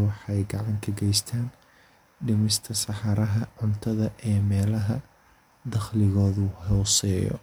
waxay gacan ka geystaan ??dhimista saxaraha cuntada ee meelaha dakhligoodu hooseeyo.